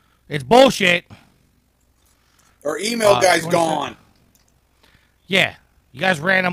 it's bullshit. Our email uh, guy's gone. Yeah, you guys ran him